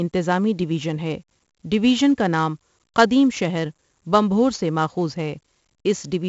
انتظامی ڈویژن ہے ڈویژن کا نام قدیم شہر بنبھور سے ماخوذ ہے اس